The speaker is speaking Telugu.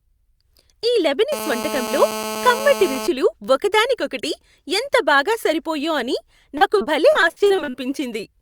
ఈ లెబనీస్ వంటకంలో కమ్మటి రుచులు ఒక దానికి ఒకటి ఎంత బాగా సరిపోయో అని నాకు భలే ఆశ్చర్యమనిపించింది.